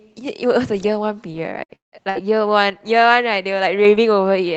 ya it was a year one period right like year one year one right they were like raving over it